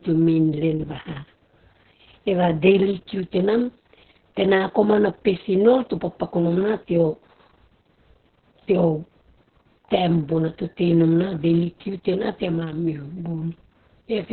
teo mainland vaha va ana daily kiu tenam, tena komana personal to pakupaku vonom na teo, teo taem bona to teinom na, daily kiu tena tea mamihu bon. Eve